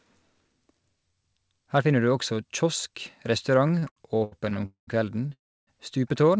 Her finner du også kiosk, restaurant (åpen om kvelden), stupetårn